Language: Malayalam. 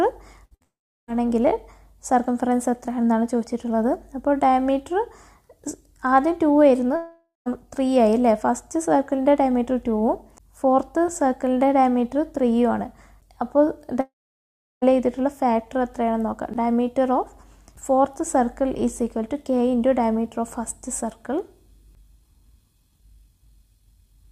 ത്രീ ആവുകയാണെങ്കിൽ സർക്കംഫറൻസ് എത്ര എന്നാണ് ചോദിച്ചിട്ടുള്ളത് അപ്പോൾ ഡയമീറ്റർ ആദ്യം ടു ആയിരുന്നു ത്രീ ആയി അല്ലേ ഫസ്റ്റ് സർക്കിളിൻ്റെ ഡയമീറ്റർ ടുവും ഫോർത്ത് സർക്കിളിൻ്റെ ഡയമീറ്റർ ത്രീയും ആണ് അപ്പോൾ ചെയ്തിട്ടുള്ള ഫാക്ടർ എത്രയാണെന്ന് നോക്കാം diameter of fourth circle is equal to K into diameter of first circle